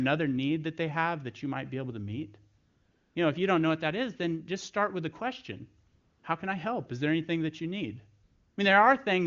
another need that they have that you might be able to meet? You know, if you don't know what that is, then just start with the question How can I help? Is there anything that you need? I mean, there are things